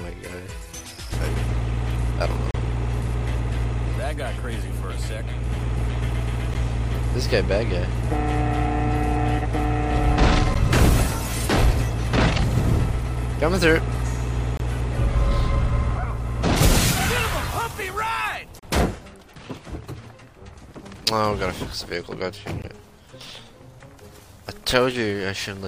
my god. I, I don't know. That got crazy for a second. This guy, bad guy. Coming through. Oh, we gotta fix the vehicle, gotta change it. I told you I shouldn't